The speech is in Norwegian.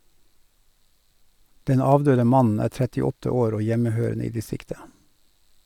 Den avdøde mannen er 38 år og hjemmehørende i distriktet.